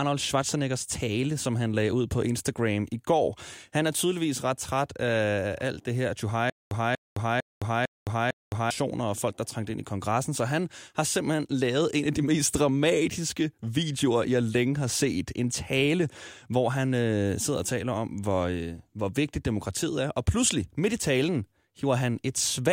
Arnold Schwarzeneggers tale, som han lagde ud på Instagram i går. Han er tydeligvis ret træt af alt det her Chuhai, demonstrationer og folk, der trængte ind i kongressen, så han har simpelthen lavet en af de mest dramatiske videoer, jeg længe har set. En tale, hvor han øh, sidder og taler om, hvor, øh, hvor vigtigt demokratiet er, og pludselig, midt i talen, hiver han et svær